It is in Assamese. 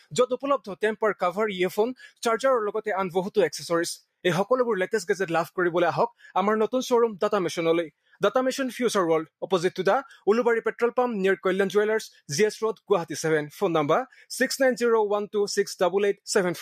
য'ত উপলব্ধ টেম্পাৰ কাভাৰ ইয়েৰফোন চাৰ্জাৰৰ লগতে আন বহুতো একচেচৰিজ এই সকলোবোৰ লেটেষ্ট গেজেট লাভ কৰিবলৈ আহক আমাৰ নতুন শ্ব'ৰুম ডাটা মেচনলৈ data machine future world opposite to the Ulubari petrol pump near Kalyan jewellers G S road Guwahati seven phone number six nine zero one two six double eight seven